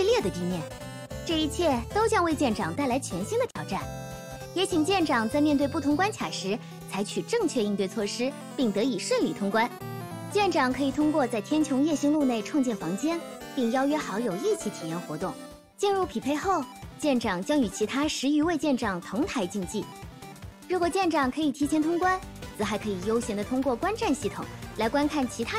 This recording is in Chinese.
裂的地面。这一切都将为舰长带来全新的挑战，也请舰长在面对不同关卡时。采取正确应对措施，并得以顺利通关。舰长可以通过在天穹夜行路内创建房间，并邀约好友一起体验活动。进入匹配后，舰长将与其他十余位舰长同台竞技。如果舰长可以提前通关，则还可以悠闲地通过观战系统来观看其他